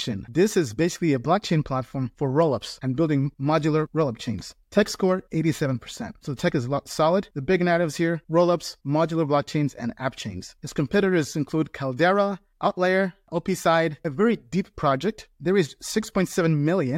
This is basically a blockchain platform for rollups and building modular rollup chains. Tech score 87%. So tech is solid. The big narratives here, rollups, modular blockchains, and app chains. Its competitors include Caldera, AltLayer, OP Side, a very deep project. There is 6.7 million